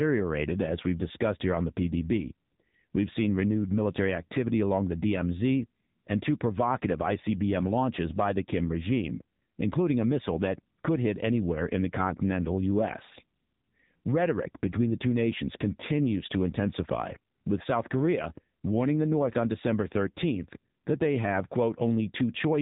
deteriorated, as we've discussed here on the PDB. We've seen renewed military activity along the DMZ and two provocative ICBM launches by the Kim regime, including a missile that could hit anywhere in the continental U.S. Rhetoric between the two nations continues to intensify, with South Korea warning the North on December 13th that they have, quote, only two